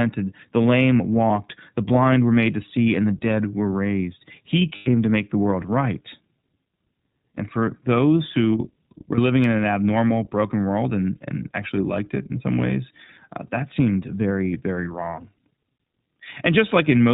repented, the lame walked, the blind were made to see, and the dead were raised. He came to make the world right. And for those who we're living in an abnormal, broken world and, and actually liked it in some ways. Uh, that seemed very, very wrong. And just like in